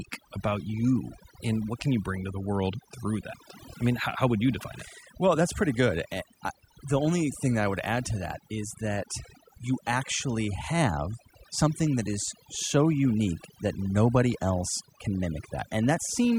about you and what can you bring to the world through that? I mean, how, how would you define it? Well, that's pretty good. I, the only thing that I would add to that is that you actually have something that is so unique that nobody else can mimic that. And that seems